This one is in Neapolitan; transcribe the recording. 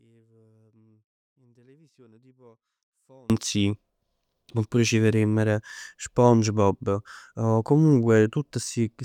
stev. Fonzie, oppure ci veriemmer SpongeBob o comunque tutt sti